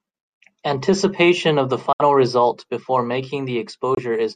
Anticipation of the final result before making the exposure is